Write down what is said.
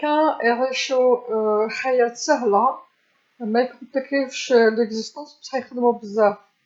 يعيشو حياة سهله، مايكومبليكيوش الوجود بصح يخدمو بزاف،